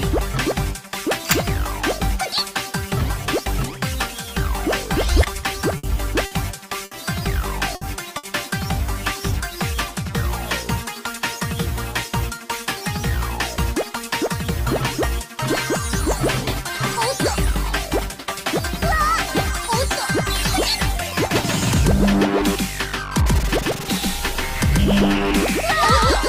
っと